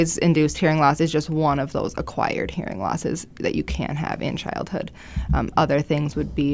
induced hearing loss is just one of those acquired hearing losses that you can have in childhood. Um, other things would be